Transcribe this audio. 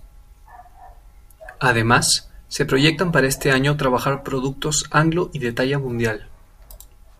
Además se proyectan para este año trabajar productos anglo y de talla mundial.